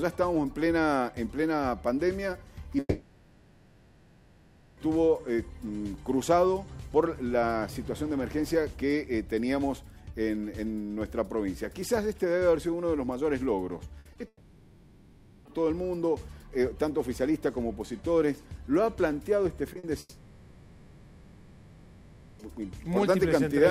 ya estábamos en plena, en plena pandemia y estuvo eh, mm, cruzado por la situación de emergencia que eh, teníamos en, nuestra provincia. Quizás este debe haber sido uno de los mayores logros. Esto todo el mundo, eh, tanto oficialistas como opositores. Lo ha planteado este fin de importante cantidad